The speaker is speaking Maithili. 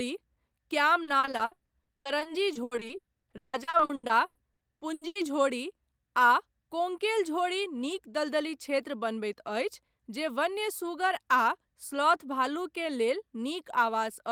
क्याम नाला, करञ्जी झोड़ी, राजामुण्डा, पुञ्जी झोड़ी, आ कोङ्केल झोड़ी नीक दलदली क्षेत्र बनबैत अछि जे वन्य सुगर आ स्लॉथ भालु के लेल नीक आवास